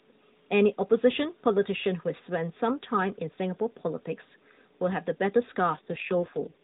any opposition politician who has spent some time in Singapore politics will have the battle scars to show for